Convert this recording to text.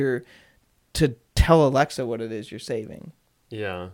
to tell Alexa what it is you're saving. Yeah.